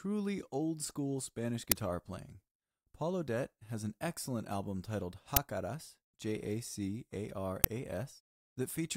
truly old school Spanish guitar playing. Paul O'Dette has an excellent album titled Jacaras, J A C A R A S, that features